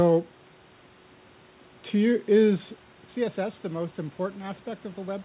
So to you is CSS the most important aspect of the web